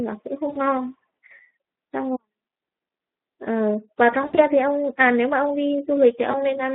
là cũng không ngon xong ờ, vào trong kia thì ông à nếu mà ông đi du lịch thì ông